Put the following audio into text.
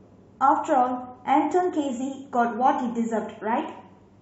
after all Anton Casey got what he deserved right